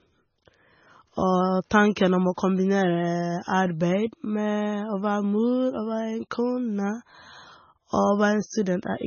Og tanken om å kombinere arbeid med å være mor og være en kone og være en student, er